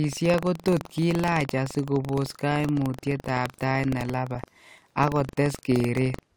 kotot kilaach asikebos kaimutyet ab taiit nelabaa ak kotes kereet